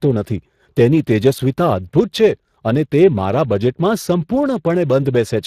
નથી! તેની તેજસ્વીતા અદ્ભૂત છે, અને તે મારા બજેટમાં સંપૂર્ણપણે બંધબેસે